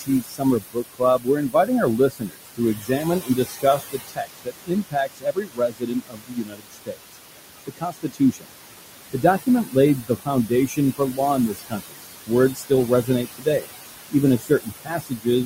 Summer Book Club, we're inviting our listeners to examine and discuss the text that impacts every resident of the United States the Constitution. The document laid the foundation for law in this country, and its words still resonate today, even as certain passages